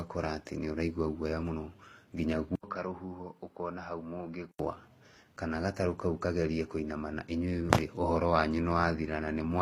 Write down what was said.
ũgakora atĩ nĩ ũraigua guoya mũno. Nginya guoka rũhuho, ũkona hau mũngĩgũa, kana gatarũ kau kagerie kũinamana inyuĩ mũrĩ ũhoro wanyu nĩ wathira, na nĩ